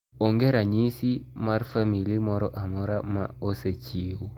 Ong'e ranyisi mar famili moro amora ma ocsechiw.